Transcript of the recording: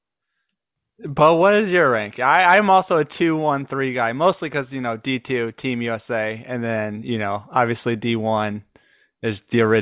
But what is your rank? I, I'm also a two one three guy, mostly because you know D two Team USA, and then you know obviously D one is the